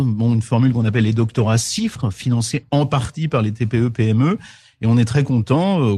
une formule qu'on appelle les doctorats cifres financés en partie par les TPE-PME. E, et on est très content euh, au